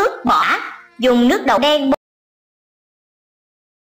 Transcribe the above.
nước, bỏ bã. Dùng nước đậu đen bôi